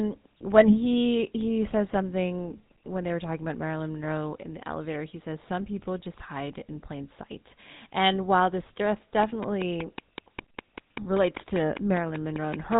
when he he says something when they were talking about Marilyn Monroe in the elevator, he says some people just hide in plain sight. And while this stuff definitely relates to Marilyn Monroe and her